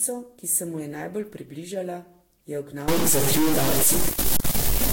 ki se mu je najbolj približala, je ugnal za tri udarce.